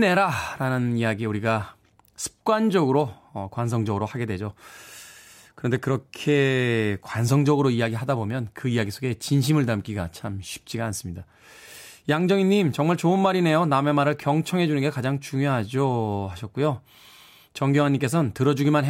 라는 이야기 우리가 습관적으로, 어, 관성적으로 하게 되죠. 그런데 그렇게 관성적으로 이야기 하다 보면 그 이야기 속에 진심을 담기가 참 쉽지가 않습니다. 양정희님, 정말 좋은 말이네요. 남의 말을 경청해주는 게 가장 중요하죠. 하셨고요. 정경환님께서는 들어주기만